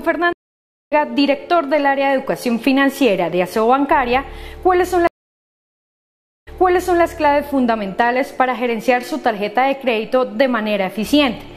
Fernando director del área de educación financiera de Aseo Bancaria, cuáles son las claves fundamentales para gerenciar su tarjeta de crédito de manera eficiente,